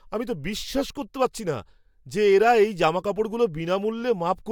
আমি তো বিশ্বাসই করতে পারছি না যে এরা এই জামাকাপড়গুলো বিনামূল্যে মাপ